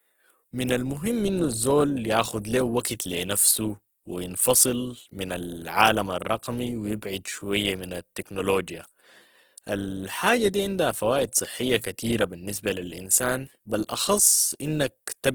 من المهم أنو الزول يأخد ليهو وقت لنفسه و ينفصل من العالم الرقمي و يبعد من التكنولوجيا الحاجة دي عندها فوائد صحية كتيرة بالنسبة للإنسان، بلأخص أنك